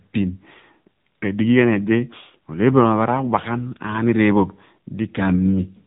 redighi ghan anirephoopo di kami